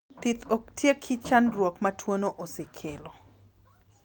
Thith ok tieki chandruok ma tuono osekelo.